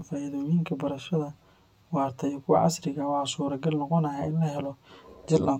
faa'iidooyinka barashada waarta iyo kuwa casriga ah, waxaa suuragal noqonaya in la helo jiil